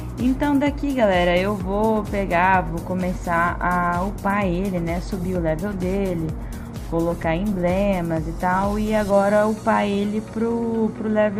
Então daqui, galera, eu vou pegar, vou começar a upar ele, né? Subir o level dele, colocar emblemas e tal, e agora upar ele pro, pro level